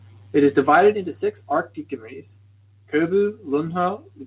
It is divided into six archdeaconries: Cobue, Lunho,